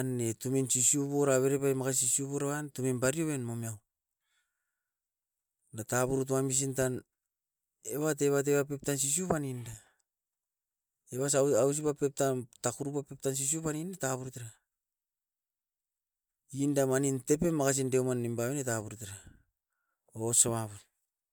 ne tumin sisiupu raberabai makasisiu purauan tunam barioven momiou. Na taburut wamsin tan eva, evat, evat pep tan sisiup pan inda. Eva ausipap pep tan takuruma pep tan sisiup pan in'ne taburut era. Inda manin tepem makasin deuman nimpa wan ne taburut era, osoa oin.